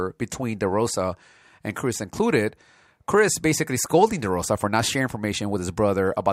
were between De Rosa and Chris included Chris basically scolding De Rosa for not sharing information with his brother about